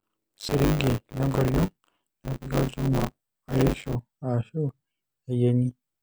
osirinki le nkoriong' nepiki olchuma oirishu aashu eyieng'i